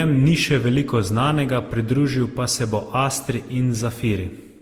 ni še veliko znanega, pridružil pa se bo astri in zafiri.